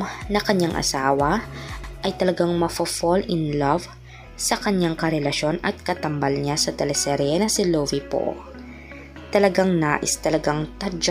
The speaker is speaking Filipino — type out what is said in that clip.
na kanyang asawa ay talagang mafo-fall in love sa kanyang karelasyon at katambal niya sa teleserye na si Lovie po. Talagang nais talagang